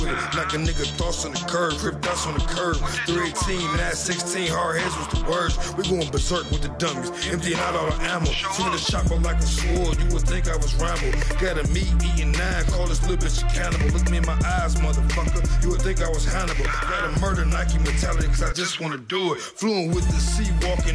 with it. Like a nigga thoughts on the curb, crip thoughts on the curb. 318, 916, hard heads was the worst. We going berserk with the dummies, emptying out all the ammo. Swing the chopper like a sword, you would think I was rambled. Got a meat eating nine, call this little bitch a cannibal. Look me in my eyes, motherfucker. You would think I was Hannibal. Gotta murder Nike mentality, cause I just wanna do it. Fluent with the sea walking,